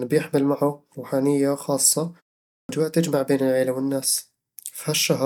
بيحمل معه روحانية خاصة وأجواء تجمع بين العائلة والناس في هالشهر،